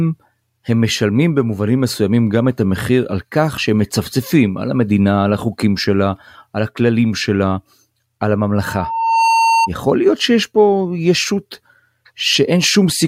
הם משלמים במובנים מסוימים גם את המחיר על כך שהם מצפצפים על המדינה, על החוקים שלה, על הכללים שלה, על הממלכה. יכול להיות שיש פה ישות שאין שום